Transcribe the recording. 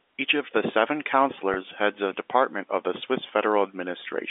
Each of the seven Councillors heads a department of the Swiss federal administration.